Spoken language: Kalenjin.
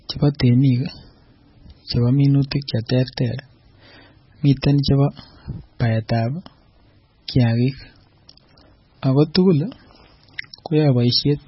chebo temik chebominutik che terter miten chebo baetab kiyagik ago tugul koyae boisiet